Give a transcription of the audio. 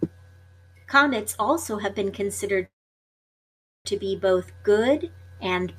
Comets also have been considered to be both good and